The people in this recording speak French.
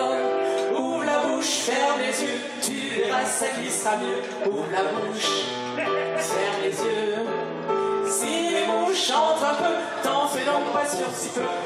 Ouvre la bouche, ferme les yeux, tu verras, ça sera mieux. Ouvre la bouche, ferme les yeux. Si les mouches entrent un peu, t'en fais donc pas sur si peu.